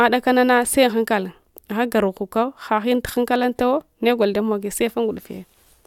dakanana se unhankal agha gareghuka haghin tukuknitawo negol damogi sefa ngudufe